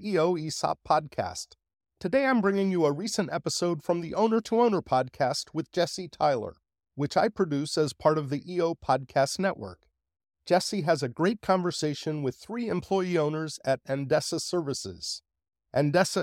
EO ESOP podcast. Today I'm bringing you a recent episode from the Owner to Owner podcast with Jesse Tyler, which I produce as part of the EO Podcast Network. Jesse has a great conversation with three employee owners at Andesa Services. Andesa